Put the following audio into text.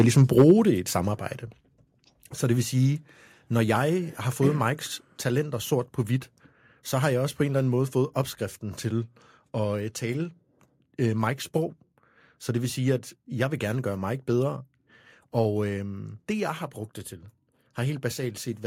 jeg ligesom bruge det i et samarbejde. Så det vil sige, når jeg har fået Mikes talenter sort på hvidt, så har jeg også på en eller anden måde fået opskriften til at øh, tale øh, Mikes sprog. Så det vil sige, at jeg vil gerne gøre Mike bedre. Og øh, det, jeg har brugt det til, har helt basalt set